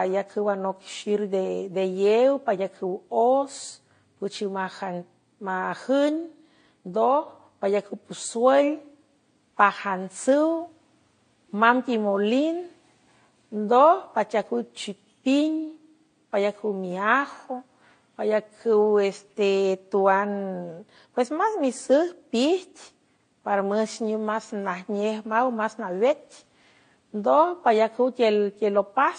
payacüw anoc xir deyew payacüw os püchiw majün ndoj payacüw pusuel pajantsüw mamb timolín ndoj pachiacüw chipin payacüw miajo payacüw estetuan pues más misüj pit paramüxh niw más najnej maw más nawec ndoj payacüw tielopas